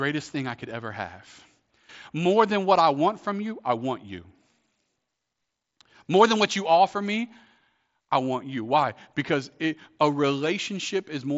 greatest thing I could ever have. More than what I want from you, I want you. More than what you offer me, I want you. Why? Because it, a relationship is more